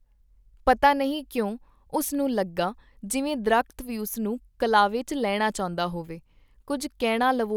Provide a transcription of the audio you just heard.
ਪਤਾ ਨਹੀ ਕਿਉਂ , ਉਸਨੂੰ ਲੱਗਾ ਜਿਵੇ ਦਰਖ਼ਤ ਵੀ ਉਸਨੂੰ ਕਲਾਵੇ ਚ ਲੈਣਾ ਚਾਹੁੰਦਾ ਹੋਵੇ , ਕੁੱਝ ਕਹਿਣਾ